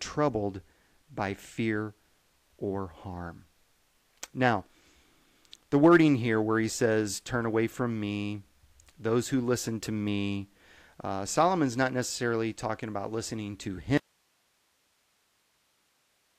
untroubled by fear or harm. Now, the wording here where he says, Turn away from me, those who listen to me, uh, Solomon's not necessarily talking about listening to him